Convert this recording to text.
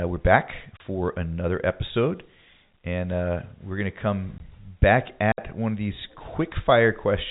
uh, we're back for another episode. And uh, we're going to come back at one of these quick fire